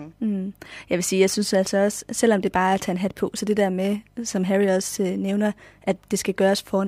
Mm. Jeg vil sige, jeg synes altså også, selvom det bare er at tage en hat på, så det der med, som Harry også øh, nævner, at det skal gøres foran